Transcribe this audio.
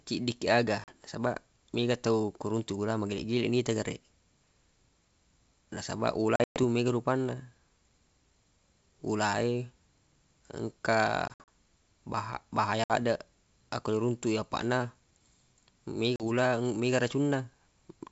maciddiq kiq aga nasabaq mega tau ko runtuq ula mageleq-geleq nita gareq nasabaq ula e tu mega rupanna ula e engka baha- bahaya laddeq akko iruntuq i apaq na mega ula mega racunna